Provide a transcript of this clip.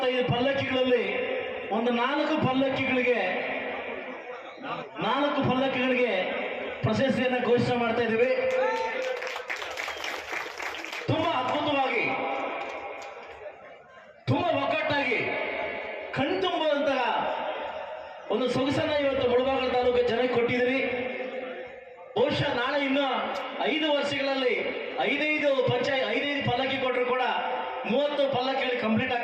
ಮೂವತ್ತೈದು ಪಲ್ಲಕ್ಕಿಗಳಲ್ಲಿ ಒಂದು ನಾಲ್ಕು ಪಲ್ಲಕ್ಕಿಗಳಿಗೆ ನಾಲ್ಕು ಪಲ್ಲಕ್ಕಿಗಳಿಗೆ ಪ್ರಶಸ್ತಿಯನ್ನು ಘೋಷಣೆ ಮಾಡ್ತಾ ಇದ್ದೀವಿ ತುಂಬಾ ಅದ್ಭುತವಾಗಿ ತುಂಬಾ ಒಗ್ಗಟ್ಟಾಗಿ ಕಣ್ತುಂಬುವಂತಹ ಒಂದು ಸೊಗಸನ್ನ ಇವತ್ತು ಮುಳಬಾಗಲ ತಾಲೂಕು ಜನಕ್ಕೆ ಕೊಟ್ಟಿದ್ದೀರಿ ಬಹುಶಃ ನಾಳೆ ಇನ್ನು ಐದು ವರ್ಷಗಳಲ್ಲಿ ಐದೈದು ಪಂಚಾಯತ್ ಐದೈದು ಪಲ್ಲಕ್ಕಿ ಕೊಟ್ಟರು ಕೂಡ ಮೂವತ್ತು ಪಲ್ಲಕ್ಕಿಗಳು ಕಂಪ್ಲೀಟ್